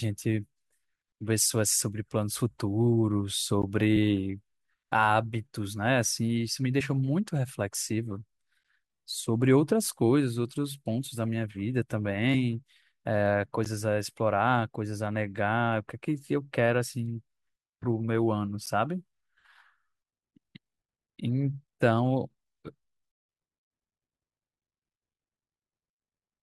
gente conversou assim, sobre planos futuros, sobre hábitos, né? Assim, isso me deixou muito reflexivo sobre outras coisas, outros pontos da minha vida também, é, coisas a explorar, coisas a negar, o que é que eu quero, assim, pro meu ano, sabe? Então,